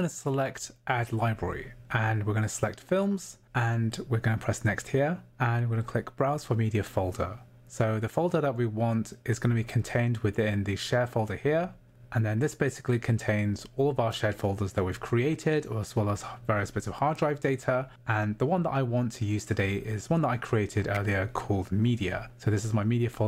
to select add library and we're going to select films and we're going to press next here and we're going to click browse for media folder. So the folder that we want is going to be contained within the share folder here and then this basically contains all of our shared folders that we've created, as well as various bits of hard drive data. And the one that I want to use today is one that I created earlier called media. So this is my media folder